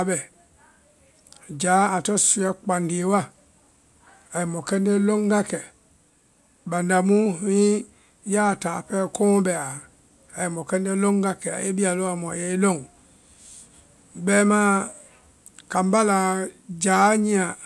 bɛ. Jáa a tɔŋ suɛ kpandiɛ wa, ai mɔkɛndɛ lɔŋ wa kɛ, banda mu hiŋi yaa a taá kɔ́ŋɔ́ bɛa ai mɔkɛndɛ lɔŋ wa kɛ, a yɛ i bia lɔɔ kɛ amu a yɛ i lɔŋ, bɛmaã kambá la jáa nyia